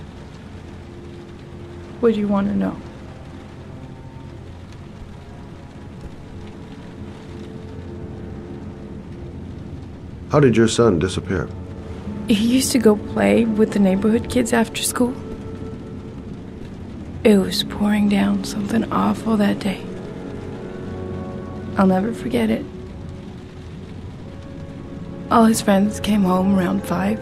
What do you want to know? How did your son disappear? He used to go play with the neighborhood kids after school. It was pouring down something awful that day. I'll never forget it. All his friends came home around five,